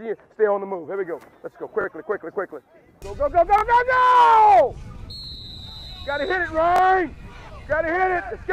you. Stay on the move. Here we go. Let's go. Quickly, quickly, quickly. Go, go, go, go, go, go. Gotta hit it, Ryan. Gotta hit it. Let's